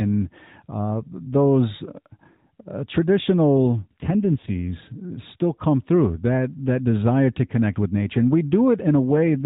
when uh, those uh, traditional tendencies still come through that that desire to connect with nature and we do it in a way